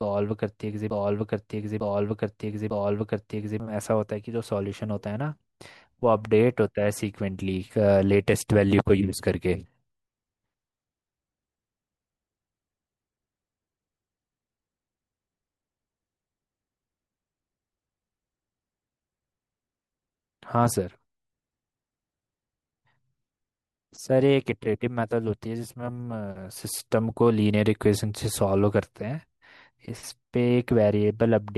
solve ऐसा होता है कि जो सॉल्यूशन होता है ना वो अपडेट होता है सीक्वेंटली लेटेस्ट वैल्यू को यूज़ करके हाँ सर सर ये एक इटरेटिव मेथड होती है जिसमें हम सिस्टम को लीनियर इक्वेशन से सॉल्व करते हैं इस पे एक वेरिएबल